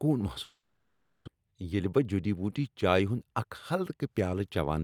محسوس ییٚلہ بہٕ جڈی بوٗٹی چائے ہنٛد اکھ ہلکہٕ پیالہ چَوان